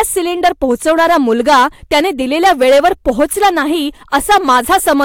cylinder पोहोचवणारा मुलगा त्याने दिलेल्या वेळेवर पोहोचला नाही, असा माझा समज